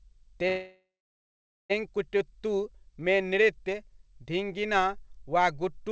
तेंकुटित्तु मे नृत्य 'धींगिना' वा 'गुट्टू'